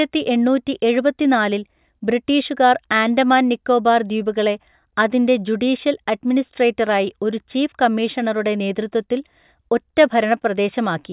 ആയിരത്തിഎണ്ണൂറ്റി എഴുപത്തിനാലില്‍ ബ്രിട്ടീഷുകാർ ആൻഡമാൻ നിക്കോബാർ ദ്വീപുകളെ അതിന്റെ ജുഡീഷ്യൽ അഡ്മിനിസ്‌ട്രേറ്ററായി ഒരു ചീഫ് കമ്മീഷണറുടെ നേതൃത്വത്തിൽ ഒറ്റ ഭരണപ്രദേശമാക്കി.